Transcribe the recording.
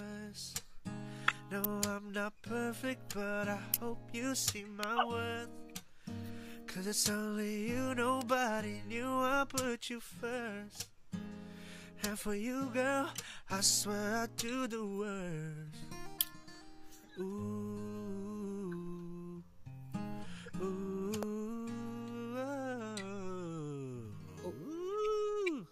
was. No, I'm not perfect, but I hope you see my worth. Cause it's only you, nobody knew I put you first. And for you, girl, I swear I'd do the worst. Ooh, ooh, ooh, ooh.